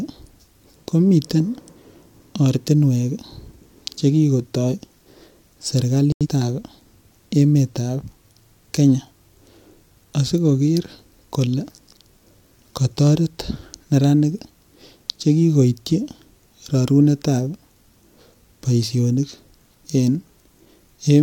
komiten ortinuek chekikota emetab Kenya asimoker kole katoret neranik chekikoityi rarunetab boisionik en